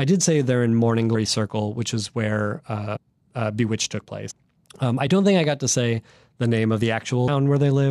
I did say they're in Morning Glory Circle, which is where uh, uh, Bewitched took place. Um, I don't think I got to say the name of the actual town where they live,